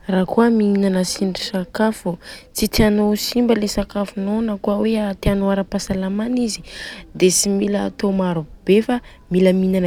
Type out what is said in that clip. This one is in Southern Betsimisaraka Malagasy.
Ra kôa mihinana tsindrintsakafo